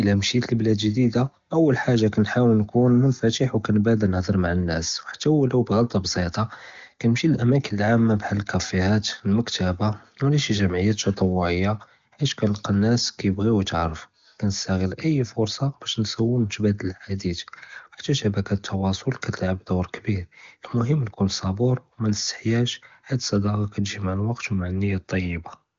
אלא משית לבלד ג'דידה אול וחדה כנהאול נكون מפתח ו כנבאדר נהדר מעא הנאס ו חתי ו לו בغلטה בסיטה כנמשי לאלאמאקאן אלאעאמה בחר קאפיהאת אלמקתבה ו לא שי ג'מעיות טטואעיה חית כנאלאק נאס כייבגו יתערפו כנסתעל אי פרסה באש נשול נתאבדל אלחדית ו חתי שבקט אלתוואסול כתלעב דור כביר אלמهم tkun צפור ומנסתחיאש חית סד כנמשי מעא אלואקט ו אלניה אלטייבה.